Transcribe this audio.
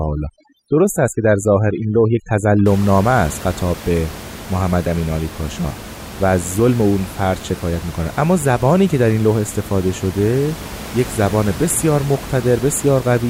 الله درست است که در ظاهر این لوح یک تظلم نامه است خطاب به محمد امین علی پاشا و از ظلم اون فرد شکایت میکنن اما زبانی که در این لوح استفاده شده یک زبان بسیار مقتدر بسیار قوی